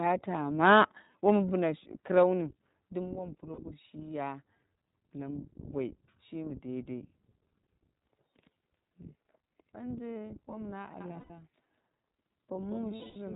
tatama, mo min bina kɨrau nu, dum wom puroguru shiya bila mu woi shi mi dai dai. Banje wom na ala bo mu mi gin